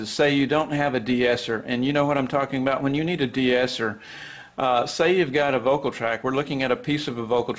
Say you don't have a de-esser, and you know what I'm talking about. When you need a de-esser, uh, say you've got a vocal track. We're looking at a piece of a vocal